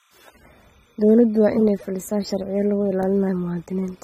Dawladdu waa inay fulisaa sharciyo lagu ilaalinayo muwaadiniinta.